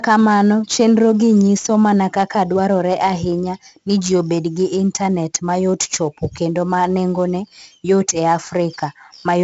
kamano, chenrogi nyiso mana kaka dwarore ahinya ni ji obed gi intanet ma yot chopo kendo ma nengone yot e Afrika ma